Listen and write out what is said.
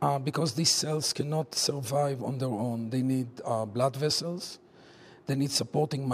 uh, because these cells cannot survive on their own. They need uh, blood vessels, they need supporting